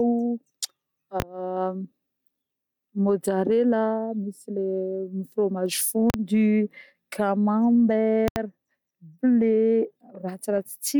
zô: mozzarella, misy le frômazy fondue, camembert, bleu ratsiratsy